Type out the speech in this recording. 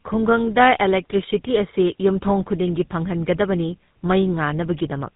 ꯈꯨꯡꯒꯪꯗ ꯢꯂꯦꯛꯇ꯭ꯔꯤꯁꯤꯇꯤ ꯑꯁꯤ ꯌꯨꯝꯊꯣꯡ ꯈꯨꯗꯤꯡꯒꯤ ꯐꯪꯍꯟꯒꯗꯕꯅꯤ ꯃꯩ ꯉꯥꯟꯅꯕꯒꯤꯗꯃꯛꯇ꯫